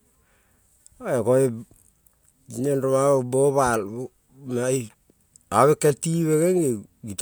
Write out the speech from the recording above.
tinen romana. Obe kel tibe nene